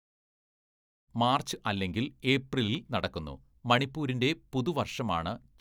ഈ ആഘോഷം മാർച്ച്, അല്ലെങ്കിൽ ഏപ്രിലിൽ നടക്കുന്നു, മണിപ്പൂരിന്റെ പുതുവർഷമാണ്